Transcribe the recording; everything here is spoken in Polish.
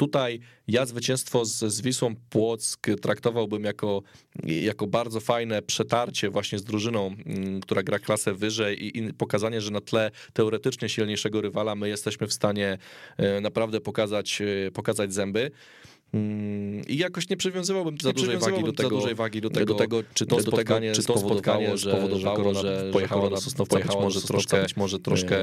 tutaj ja zwycięstwo z, z Wisłą Płock traktowałbym jako, jako bardzo fajne przetarcie właśnie z drużyną, mm, która gra klasę wyżej i, i pokazanie, że na tle teoretycznie silniejszego rywala my jesteśmy w stanie e, naprawdę pokazać, e, pokazać zęby. Mm, I jakoś nie przywiązywałbym za dużej wagi do tego, do tego czy to spotkanie spowodowało, że, że korona pojechała do Sosnowca być może troszkę, e,